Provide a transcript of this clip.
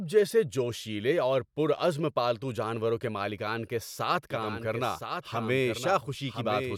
جیسے جوشیلے اور پرعزم پالتو جانوروں کے مالکان کے ساتھ کام کرنا ہمیشہ خوشی کی بات